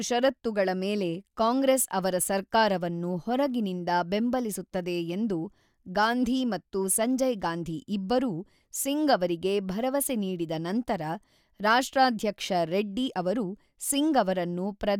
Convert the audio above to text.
ಷರತ್ತುಗಳ ಮೇಲೆ ಕಾಂಗ್ರೆಸ್ ಅವರ ಸರ್ಕಾರವನ್ನು ಹೊರಗಿನಿಂದ ಬೆಂಬಲಿಸುತ್ತದೆ ಎಂದು ಗಾಂಧಿ ಮತ್ತು ಸಂಜಯ್ ಗಾಂಧಿ ಇಬ್ಬರೂ ಸಿಂಗ್ ಅವರಿಗೆ ಭರವಸೆ ನೀಡಿದ ನಂತರ, ರಾಷ್ಟ್ರಾಧ್ಯಕ್ಷ ರೆಡ್ಡಿ ಅವರು ಸಿಂಗ್ ಅವರನ್ನು